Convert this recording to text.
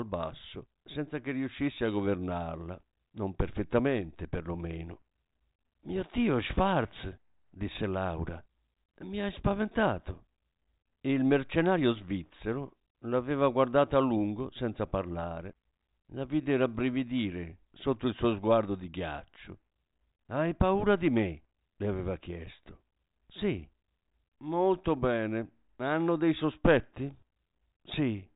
al basso, senza che riuscisse a governarla, non perfettamente perlomeno. Mio Dio, Schwarz, disse Laura, mi hai spaventato. Il mercenario svizzero l'aveva guardata a lungo senza parlare. La vide rabbrividire sotto il suo sguardo di ghiaccio. Hai paura di me? le aveva chiesto. Sì. Molto bene. Hanno dei sospetti? Sì,